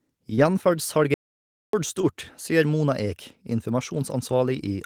"Gjenferd-salget" rekordstort, sier Mona Ek, informasjonsansvarlig i